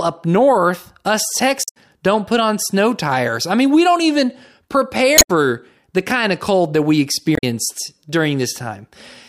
up north, us Texans don't put on snow tires. I mean, we don't even prepare for the kind of cold that we experienced during this time.